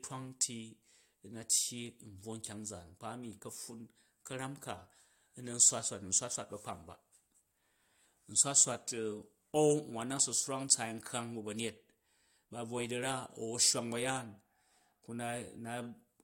du̱twang ti na tyyi n bvwo nkyang nzaan, nkpa mi ka̱pffan ka̱ram ka u̱nun swat u̱swat n swat ba̱kpam ba̱ nswat nswat au n wan nat u̱su swrang n tsaai nkkang bu̱ ba̱nyet, bvoi du̱raa, shwang ba̱yaan